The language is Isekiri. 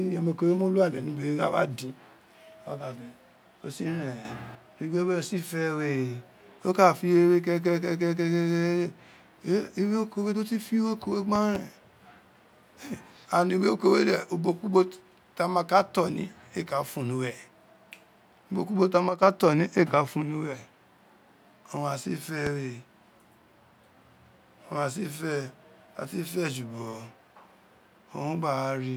iyeme ko we inu lu ale ni ubo we a wa din aka gin nesin re ne iwe we osi fe we, o ka fe iwe we kékéké e inọ ikọ we do gi fe iwe oko gba ren and iwe oko we de ubokiubu ti a ka to ni éé ka fua ni uwere, ubo ki bo ta ma ka to ni éé ka fun ni uwere owun a son fe we owun a si fi a si fe jubugho owun o gba a ri